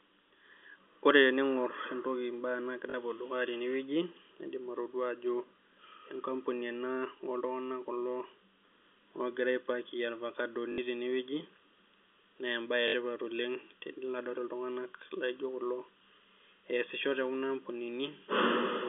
Ore tening'or embaye naagira apuo dukuya tenewueji naa indiim atodua ajo enkambuni ena ooltung'anak kulo oogira aipakie irfakadoni tenewueji naa embaye etipat oleng tenilo adol iltung'anak laijio kulo eesisho tenkuna ampunini egira